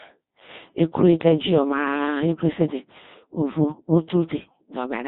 ekurowy te eji yor edin ma- a sete uviw otal te baw eda